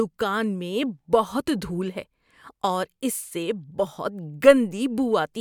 دکان میں بہت دھول ہے اور اس سے بہت گندی بو آتی